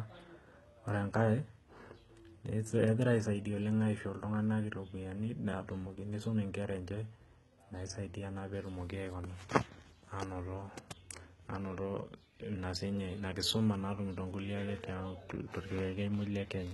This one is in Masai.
, ore enkae kegira aret itunganak aisho iropiyiani nisum inkera enye, aisaidia pee etum sii niche anoto enkisuma, tolkerenket muj lekenya